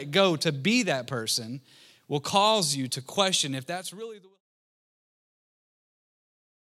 go to be that person will cause you to question if that's really the will of God, even though it is the will of God for your life.